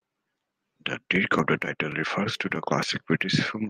The "Dirk" of the title refers to classic British film